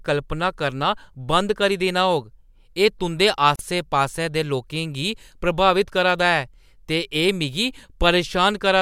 कल्पना करना बंद करी देना होग। एह् तुंʼदे आस्सै-पास्सै दे लोकें गी प्रभावत करा दा ऐ ते एह् मिगी परेशान करा